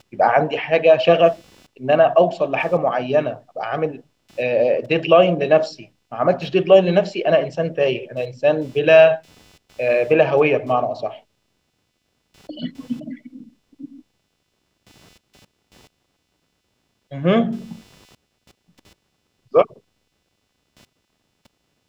يبقى عندي حاجه شغف ان انا اوصل لحاجه معينه ابقى عامل آه، ديدلاين لنفسي ما عملتش ديدلاين لنفسي انا انسان تايه انا انسان بلا آه، بلا هويه بمعنى اصح مهم.